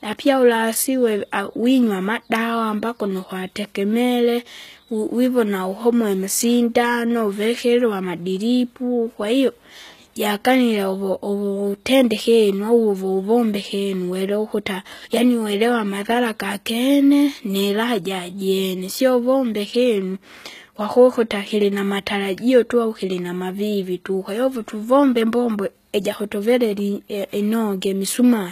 Napia ulasiwewe au winywa amadawa ambako nukwategemere, u- wivona uhomoe imisindano ivekerwa amadilipu, kwahiyo jakanile uvu- uvutende ikinu uvu- vuvobe ikinu werewa ukuta, yaani werewa amadhara gakene niraha ijajene, sio uvomba uvombe ikinu, kwakukuta kilinamatarajio tu au kilinamavivi tu. Kwahiyo uvu tuvomba imbombo, ijakutovereri i- inongi imisumari.